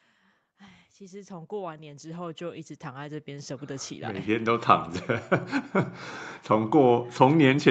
唉，其实从过完年之后就一直躺在这边，舍不得起来，每天都躺着。从过从年前